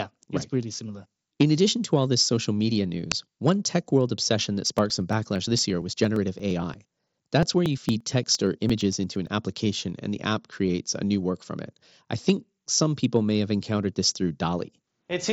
It's right. similar. In addition to all this social media news, one tech world obsession that sparked some backlash this year was generative AI. That's where you feed text or images into an application and the app creates a new work from it. I think some people may have encountered this through DALL-E. It